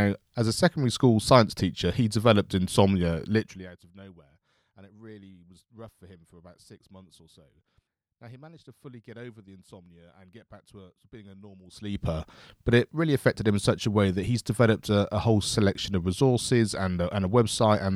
Now, as a secondary school science teacher, he developed insomnia literally out of nowhere, and it really was rough for him for about six months or so. Now, he managed to fully get over the insomnia and get back to, a, being a normal sleeper, but it really affected him in such a way that he's developed a, a whole selection of resources and a, and a website and